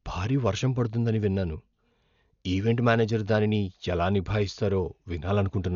భారీ వర్షం పడుతుందని విన్నాను, ఈవెంట్ మేనేజర్ దానిని ఎలా నిభాయిస్తారో వినాలనుకుంటున్నాను.